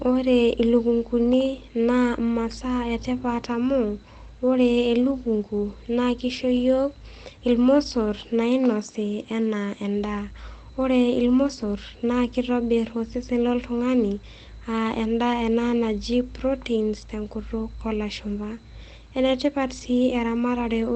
Ore ilukunkuni naa imasaa e tipat amu ore elukunku naa keishoo iyiok ilmosor nainosi anaa endaa. Ore ilmosor naa keitobir osesen lo ltung'ani aa endaa ena naji Protein tenkutuk o ilashumba. Enetipat sii eramatare